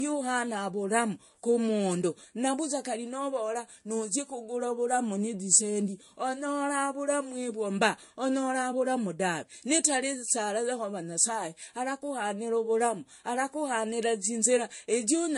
uhana vuramu kumundu. Navuza kari novora nuzie kugura vuramu nizisendi onyora vuramu yivwo mba, onyora vuramu dave. Nitari sara yahova nyasaye arakuhanira vuramu, arakuhanira zinzira iziunyara